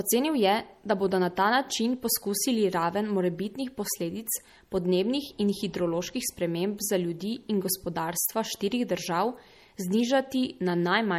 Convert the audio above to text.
Ocenil je, da bodo na ta način poskusili raven morebitnih posledic podnebnih in hidroloških sprememb za ljudi in gospodarstva štirih držav znižati na